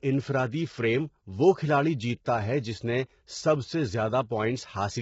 انفرادی فریم وہ کھلاڑی جیتتا ہے جس نے سب سے زیادہ پوائنٹس حاصل